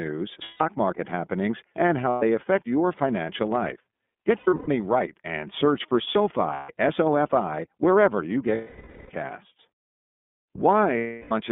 news, stock market happenings, and how they affect your financial life. Get your money right and search for SoFi, S O F I, wherever you get podcasts. Wyze launches